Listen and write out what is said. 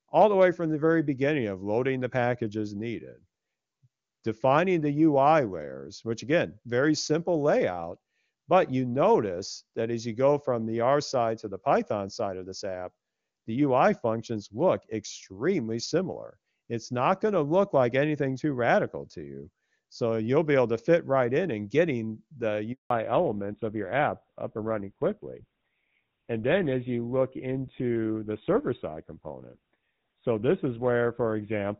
all the way from the very beginning of loading the packages needed, defining the UI layers, which again, very simple layout but you notice that as you go from the R side to the Python side of this app, the UI functions look extremely similar. It's not going to look like anything too radical to you. So you'll be able to fit right in and getting the UI elements of your app up and running quickly. And then as you look into the server side component, so this is where, for example,